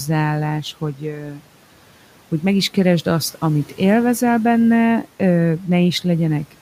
hozzáállás, hogy, hogy meg is keresd azt, amit élvezel benne, ne is legyenek